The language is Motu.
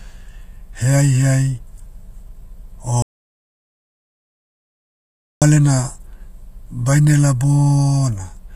heai heai, o, Moale na, bainela bona,